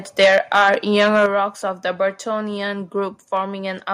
there are younger rocks of the Bartonian group, forming an